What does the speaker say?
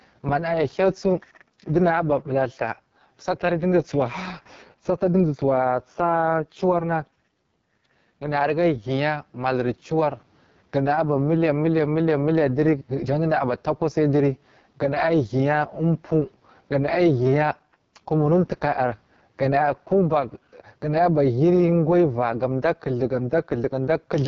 manaya ahiyasu dowu naya aba bula taa saturi duwu dowu suwa tsa ciwarnaga naya aruga hiyi ya maluri ciwar gana ya aba muliya muliya. Mulyaduri jan dowu nayo abata kosai duri ganaya ahuya upuwu ganaya ahuyi ya kummi utuwo kayar ganaya akuba ganaya aba hiyiri goiva gamdu akudu gam du a kudu kandu a